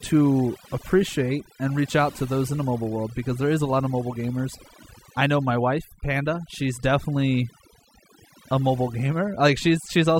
to appreciate and reach out to those in the mobile world because there is a lot of mobile gamers i know my wife panda she's definitely a mobile gamer like she's she's